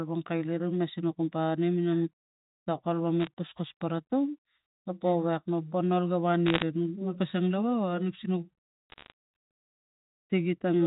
kalapang kai laram sinuk i parong ina nuk ta kalapang inuk kuskus para tumg no powek nuk panal ga wa ner ek no pasal lava o nuk sinuk tigi tang